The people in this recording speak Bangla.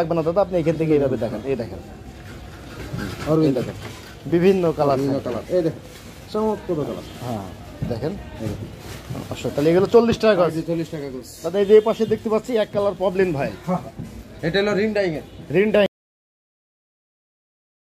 লাগবে না দাদা আপনি এখান থেকে এইভাবে দেখেন এই দেখেন বিভিন্ন কালার বিভিন্ন কালার এই দেখেন চমকপ্রদ কালার হ্যাঁ দেখেন আচ্ছা তাহলে এগুলো চল্লিশ টাকা করে চল্লিশ টাকা করে দাদা এই পাশে দেখতে পাচ্ছি এক কালার প্রবলেম ভাই এটা হ্যাঁ।